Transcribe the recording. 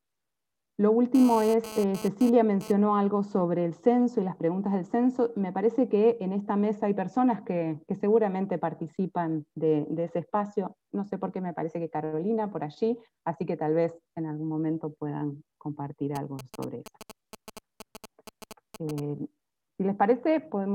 lo último es, eh, Cecilia mencionó algo sobre el censo y las preguntas del censo. Me parece que en esta mesa hay personas que, seguramente participan de, ese espacio. No sé por qué me parece que Carolina por allí, así que tal vez en algún momento puedan compartir algo sobre eso. Eh, si les parece, podemos